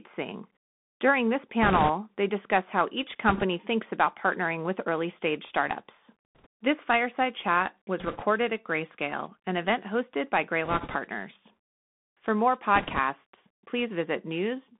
Singh. During this panel, they discuss how each company thinks about partnering with early stage startups. This fireside chat was recorded at Greyscale, an event hosted by Greylock Partners. For more podcasts, please visit